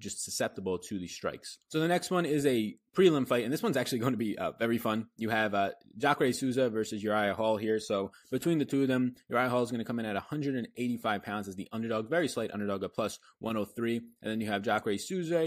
just susceptible to these strikes. So the next one is a prelim fight, and this one's actually going to be uh, very fun. You have uh, Jacare Souza versus Uriah Hall here. So between the two of them, Uriah Hall is going to come in at 185 pounds as the underdog, very slight underdog at plus 103. And then you have Jacare Souza